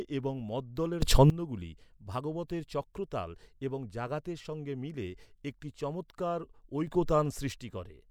এবং মদ্দলের ছন্দগুলি ভাগবতের চক্রতাল এবং জাগাতের সঙ্গে মিলে একটি চমৎকার ঐকতান সৃষ্টি করে।